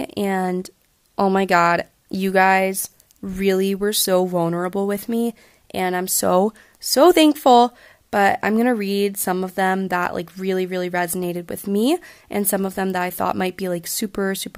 and oh my god, you guys really were so vulnerable with me and I'm so so thankful, but I'm going to read some of them that like really really resonated with me and some of them that I thought might be like super super